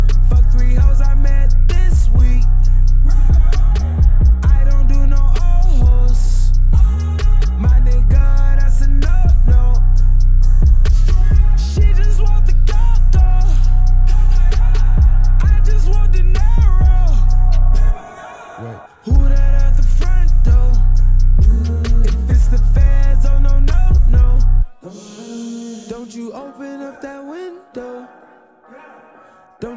Don't you open up that window. Don't